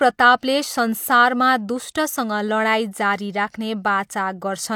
प्रतापले संसारमा दुष्टसँग लडाइँ जारी राख्ने वाचा गर्छन्।